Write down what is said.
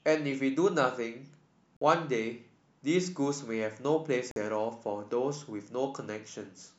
and if we do nothing one day these no place at all for those with no connections